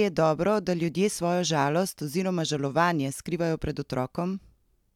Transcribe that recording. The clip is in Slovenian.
je dobro, da ljudje svojo žalost oziroma žalovanje skrivajo pred otrokom?